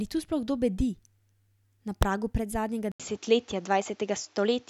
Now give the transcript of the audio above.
Ali tu sploh kdo bedi, na pragu predzadnjega desetletja dvajsetega stoletja?